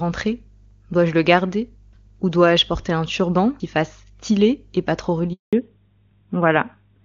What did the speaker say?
rentrer Dois-je le garder Ou dois-je porter un turban qui fasse stylé et pas trop religieux Voilà,